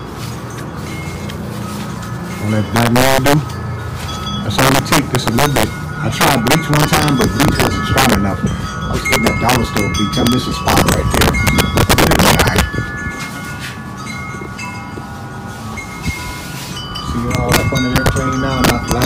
All that black mildew, that's all it takes, just a little bit. I tried bleach one time, but bleach wasn't strong enough. I was getting that dollar store bleach. I missed a spot right there. But it'll be alright. See all up on an airplane now, not black